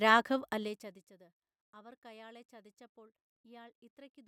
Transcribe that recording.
രാഘവ് അല്ലേ ചതിച്ചത് അവർക്കയാളെ ചതിച്ചപ്പോൾ ഇയാൾ ഇത്രയ്ക്കു